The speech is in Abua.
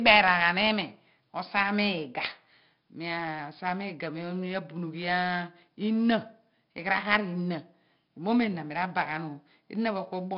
iberaan ghan imi osaam iiga mi asam iiga mia abuni ghia inan iigha ragh inah emoom enah mira ba ghan enah pho ku ubuur